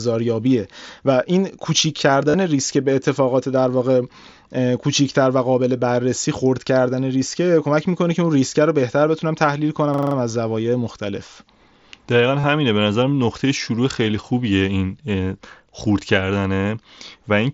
بازاریابی و این کوچیک کردن ریسک به اتفاقات در واقع کوچیکتر و قابل بررسی خورد کردن ریسکه کمک میکنه که اون ریسکه رو بهتر بتونم تحلیل کنم از زوایای مختلف دقیقا همینه به نظرم نقطه شروع خیلی خوبیه این خورد کردنه و